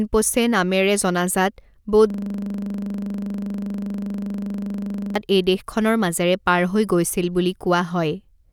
ৰিনপোচে নামেৰে জনাজাত বৌদ্ধ শতিকাত এই দেশখনৰ মাজেৰে পাৰ হৈ গৈছিল বুলি কোৱা হয়।